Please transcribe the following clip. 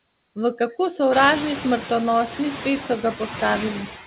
V kako sovražni smrtonosni svet so ga postavili!